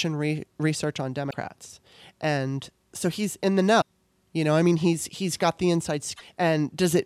re- research on Democrats, and so he's in the know. You know, I mean, he's he's got the inside And does it